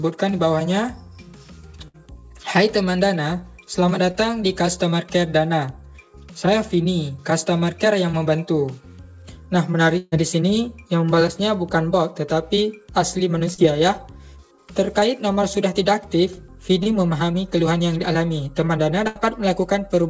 disebutkan di bawahnya, Hai teman Dana, selamat datang di Customer Care Dana. Saya Vini, Customer Care yang membantu. Nah, menariknya di sini, yang membalasnya bukan bot, tetapi asli manusia ya. Terkait nomor sudah tidak aktif, Vini memahami keluhan yang dialami. Teman Dana dapat melakukan perubahan